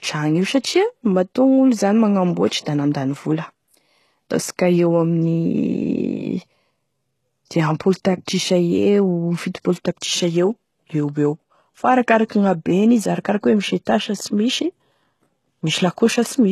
tragno io satria matoa gn'olo zany nagnamboatry da nandany vola, ataosika eo amin'ny dimampolo tapitrisa eo fitopolo tapitrisa eo eoeo fa arakaraky gn'abeny izy, arakaraky hoe izy la misy étage na tsy misy, misy lakoro sa sy